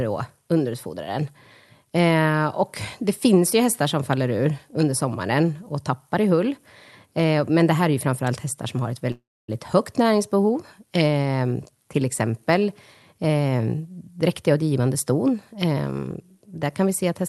då underutfodrar den. Eh, och det finns ju hästar som faller ur under sommaren och tappar i hull. Eh, men det här är ju framförallt hästar som har ett väldigt högt näringsbehov. Eh, till exempel eh, dräktiga och givande ston. Eh, där kan vi se att